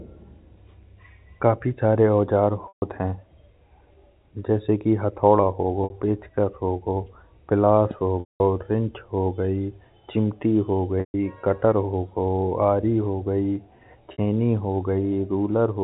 काफी सारे औजार होत हैं जैसे कि हथौड़ा हो गओ, पेचकस हो गओ, प्लास हो गओ, रिंच हो गई, चिमटी हो गई। कटर हो गओ, आरी हो गई, छेनी हो गई, रुरल